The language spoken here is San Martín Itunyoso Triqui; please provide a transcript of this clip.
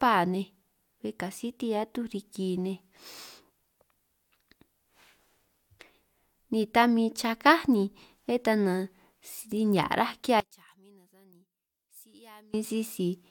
nej bé kasiti atuj riki nej, ni tamin chakáj ni bé ta nanj si nihia' ráj ki'hiaj chaj min nanj sani si 'hia min sisi